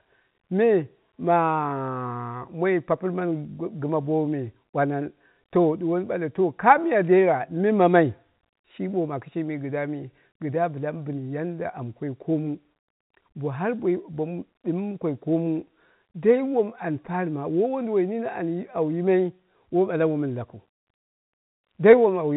me ma miya moi papɨr mani ma gɨm bowu me wannan to, ɗuwoni ɓale ka miya dera me mammai shi ɓoo ma kishimi kɨdda mi, kɨdda bɨla mɨ bɨni yadda amu koi koomu, bo har bo mu ɗɨmi mɨ koi koomu dai wom an farɨma woi wonduwoi nini ani awu yimai bɨla ɓale womun lakɨu, dai wom awu